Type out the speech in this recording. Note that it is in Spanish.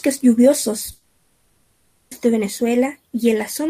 bosques lluviosos de Venezuela y en la zona